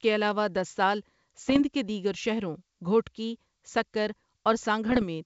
کے علاوہ دس سال سندھ کے دیگر شہروں گھوٹکی، سکر اور سانگھڑ میں